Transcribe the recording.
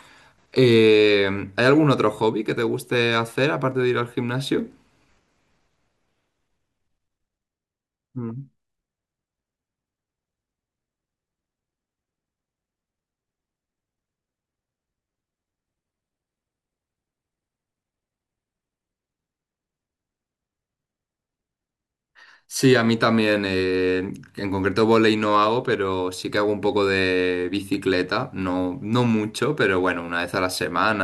Eh, ¿hay algún otro hobby que te guste hacer aparte de ir al gimnasio? Mm. Sí, a mí también. eh, en concreto volei no hago, pero sí que hago un poco de bicicleta. No, no mucho, pero bueno, una vez a la semana